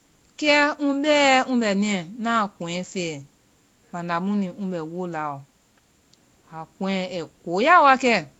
Kɛ ŋ bɛ ŋ bɛ niiɛ, naa kɔŋɛ fɛ banda mu ni ŋ bɛ wolaɔ. A kɔŋɛ ai koya wakɛ.